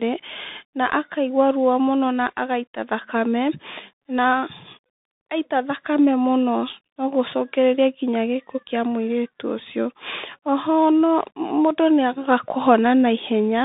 na akaigua ruo mũno na akaita thakame, na, aita thakame mũno nogũcũngĩrĩrie nginya gĩkuũ kĩa mũirĩtu ũcio, oho no, mũndũ nĩagaga kũhona naihenya,